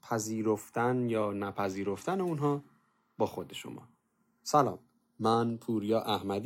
پذیرفتن یا نپذیرفتن اونها با خود شما سلام من پوریا احمدی